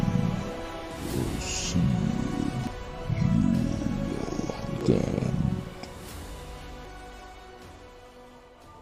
Proceed. You will understand.